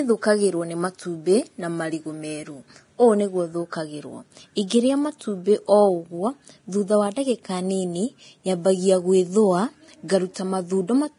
thũkagĩrwo nĩ matumbĩ na marigũ meru. Ũũ nĩguo thũkagĩrwo, ingĩrĩa matumbĩ oũguo, thuutha wa ndagĩka nini nyambagia gwĩthũa, ngaruta mathundo